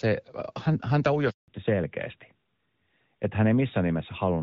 se, hän, häntä ujostutti selkeästi. Että hän ei missään nimessä halunnut,